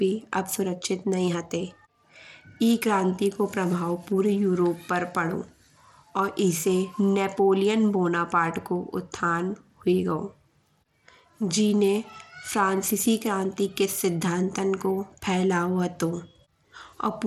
भी अब सुरक्षित नहीं हते। ई क्रांति को प्रभाव पूरे यूरोप पर परो। और एसे नेपोलियन बोनापार्ट को उत्थान हुई गओ। जिने फ्रांसीसी क्रांति के सिद्धांतान को फैलाओ हातो। और